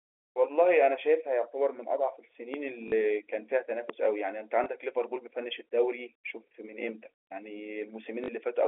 والله انا شايفها يعتبر من اضعف السنين اللي كان فيها تنافس قوي يعني انت عندك ليفربول بيفنش الدوري شوف من امتى يعني الموسمين اللي فاتوا